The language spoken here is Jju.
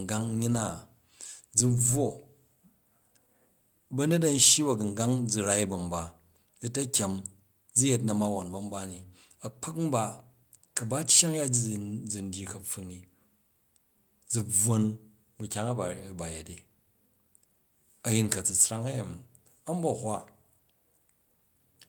ba̱gungang nyyi na zu bvwo ba̱nyet an shyi ba̱gmgang za rai ba̱nba u̱ ta̱kyem zu yet na̱mawon ba̱n ba ni a̱kpak nba, ku ba cyang yya ji zum zum dyyi ka̱pffun ni, zu bvwon ba̱ kyang aba bayeti, a̱yyi ka̱tsutrang u̱ a̱yemi a̱nba̱hwa